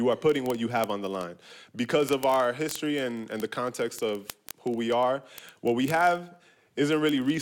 are putting what you have on the line. Because of our history and, and the context of who we are, what we have isn't really